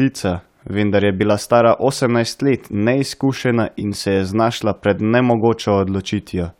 kraljica, vendar je bila stara osemnajst let, neizkušena in se je znašla pred nemogočo odločitvijo.